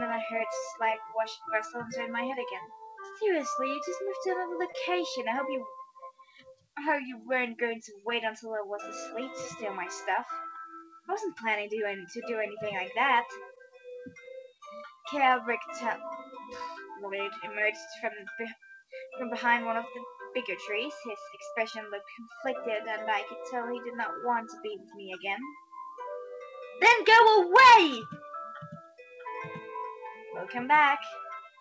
then I heard slight rustle and turned my head again. Seriously, you just moved to another location. I hope you I hope you weren't going to wait until I was asleep to steal my stuff. I wasn't planning to do, any, to do anything like that. Kelbrick emerged from be from behind one of the bigger trees. His expression looked conflicted, and I could tell he did not want to be with me again. Then go away! Welcome back.